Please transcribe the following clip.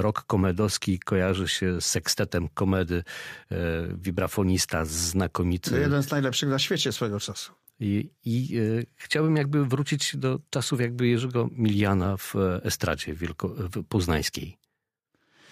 rok komedowski, kojarzy się z sekstetem komedy, e, wibrafonista znakomity. Jeden z najlepszych na świecie swojego czasu. I, i e, chciałbym jakby wrócić do czasów jakby Jerzego Miliana w e, estradzie wielko, w poznańskiej.